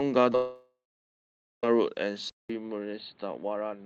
Katong Road and Sri